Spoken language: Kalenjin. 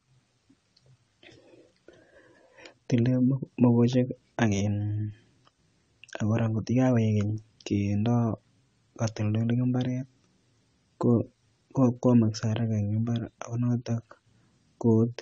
Tile mokochek ak kora kotokokoik keny Ikitoldolee imbareet ko kwonyoksee en imbaret ak noton kotile